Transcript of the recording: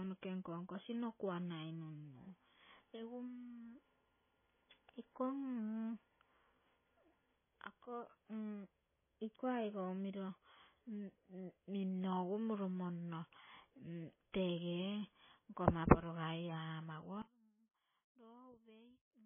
tounoke nkonkosi nno kuanai nunnumo egu iko, ako, aigou miro, minno egu murumonno tegee nkomma poro gai aamoguo